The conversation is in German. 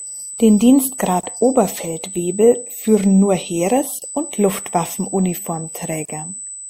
Den Dienstgrad Oberfeldwebel führen nur Heeres- und Luftwaffenuniformträger.